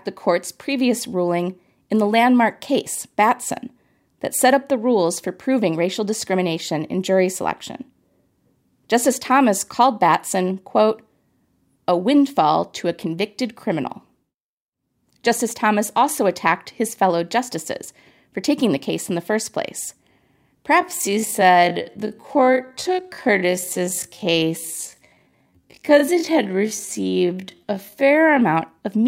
the court's previous ruling in the landmark case, Batson, that set up the rules for proving racial discrimination in jury selection. Justice Thomas called Batson, quote, a windfall to a convicted criminal. Justice Thomas also attacked his fellow justices for taking the case in the first place. Perhaps, he said, the court took Curtis's case because it had received a fair amount of